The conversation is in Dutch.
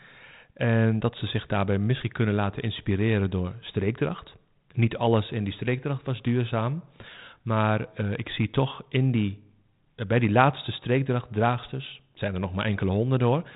En dat ze zich daarbij misschien kunnen laten inspireren door streekdracht. Niet alles in die streekdracht was duurzaam. Maar eh, ik zie toch in die, eh, bij die laatste streekdrachtdraagsters, zijn er nog maar enkele honden door,